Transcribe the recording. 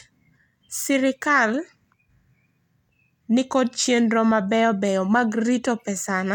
sirkal ni kod chenro mabeyo beyo mag rito pesa na